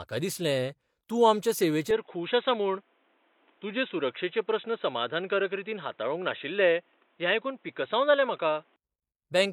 म्हाका दिसलें तूं आमच्या सेवेचेर खूश आसा म्हूण. तुजे सुरक्षेचे प्रस्न समाधकारक रितीन हाताळूंक नाशिल्ले हें आयकून पिकसांव जालें म्हाका. बँक